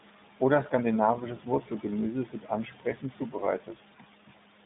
oder skandinavisches Wurzelgemüse sind ansprechend zubereitet.